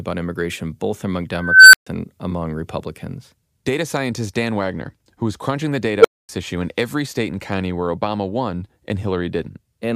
about immigration, both among and among Republicans. Data scientist Dan Wagner who was crunching the data this issue in every state and county where Obama won and Hillary didn't. In